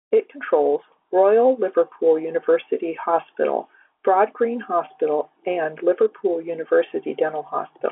It controls Royal Liverpool University Hospital, Broadgreen Hospital and Liverpool University Dental Hospital.